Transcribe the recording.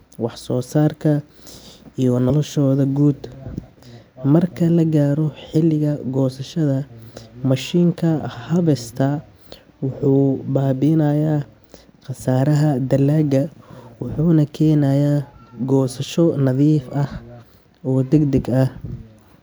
wax-soo-saarka iyo noloshooda guud. Marka la gaaro xilliga goosashada, mashiinka harvester wuxuu baabi'inayaa khasaaraha dalagga, wuxuuna keenayaa goosasho nadiif ah oo degdeg ah,